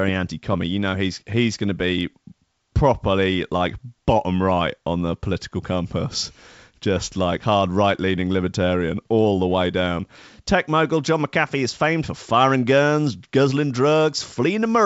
anti-commie. You know, he's he's going to be properly like bottom right on the political compass. Just like hard right leaning libertarian all the way down. Tech mogul John McAfee is famed for firing guns, guzzling drugs, fleeing a murder